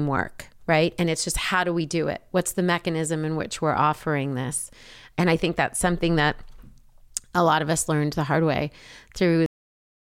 work, right? And it's just how do we do it? What's the mechanism in which we're offering this? And I think that's something that a lot of us learned the hard way through